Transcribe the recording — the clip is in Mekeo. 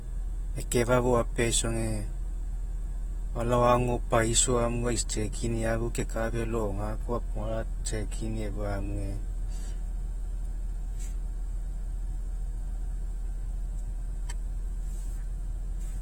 ekefa'a fou apeaisoge alao ago paiso a'check'ini amu keka felo o gakopoga a'check'ini efua amue.